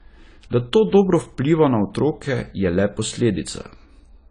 Da to dobro vpliva na otroke, je le posledica.